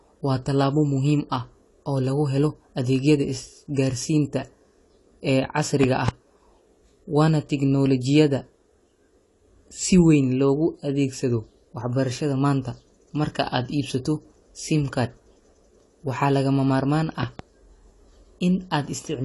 waa tallaabo muhiim ah oo lagu helo adeegyada isgaarsiinta ee casriga ah, waana teknoolajiyada si weyn loogu adeegsado waxbarashada maanta. Marka aad iibsato simcard, waxaa lagamamarmaan ah in aad